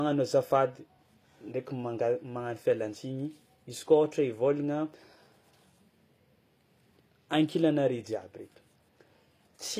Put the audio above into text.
magnano azafady ndraiky manga- magnano fialan-tsigny izy kôa ôhatra hoe hivôlagna ankilanareo jiaby reto, tsy